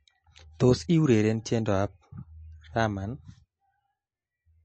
Tos, iureren tiendoab Rahman